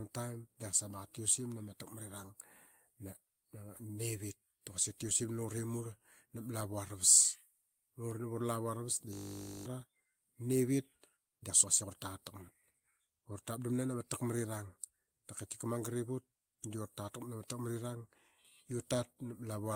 taim dii qasa ma qaqet ta usim nama takmarirang nene nevit ba quasik t asvim na lungure. I murl nap ma lavu aravasi ura lavu aravas dii ura tap damna nama takmarirang dap katika magarip ut dii ura taqa taqmat nama takmarirang. I ut tat nap ama lavu